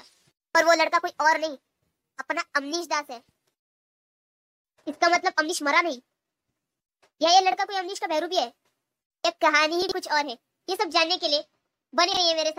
था और वो लड़का कोई और नहीं अपना अमनीश दास है इसका मतलब अमनीश मरा नहीं या ये लड़का कोई अमनीश का भी है एक कहानी ही कुछ और है ये सब जानने के लिए बने रहिए मेरे साथ